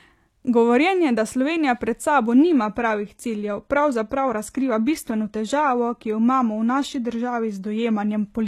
Govorjenje, da Slovenija pred sabo nima pravih ciljev, pravzaprav razkriva bistveno težavo, ki jo imamo v naši državi z dojemanjem